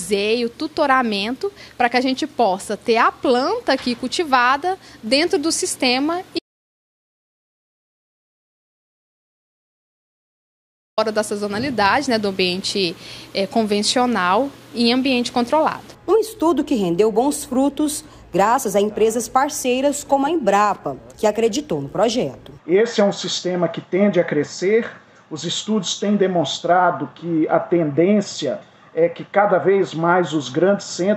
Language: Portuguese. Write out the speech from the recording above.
manuseio, tutoramento, para que a gente possa ter a planta aqui cultivada dentro do sistema e fora da sazonalidade, né, do ambiente é, convencional e ambiente controlado. Um estudo que rendeu bons frutos graças a empresas parceiras como a Embrapa, que acreditou no projeto. Esse é um sistema que tende a crescer. Os estudos têm demonstrado que a tendência é que cada vez mais os grandes centros